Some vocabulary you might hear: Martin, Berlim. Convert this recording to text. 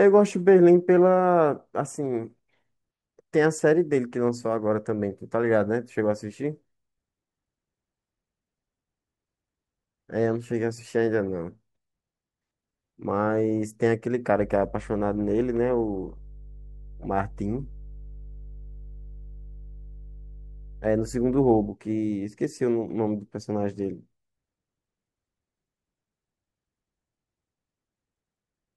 Eu gosto do Berlim pela, assim, Tem a série dele que lançou agora também, tu tá ligado, né? Tu chegou a assistir? É, eu não cheguei a assistir ainda não. Mas tem aquele cara que é apaixonado nele, né? O Martin. É, no segundo roubo, que esqueci o no- nome do personagem dele.